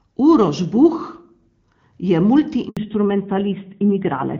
Uroš Buh je multiinštrumentalist in igralec.